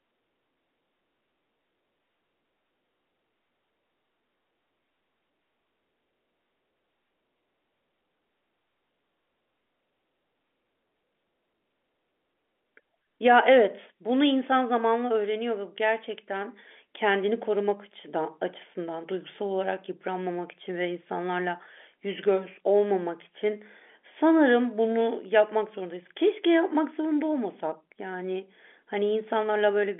Ya evet, bunu insan zamanla öğreniyor ve bu gerçekten kendini korumak açıdan, açısından, duygusal olarak yıpranmamak için ve insanlarla yüz göz olmamak için sanırım bunu yapmak zorundayız. Keşke yapmak zorunda olmasak. Yani hani insanlarla böyle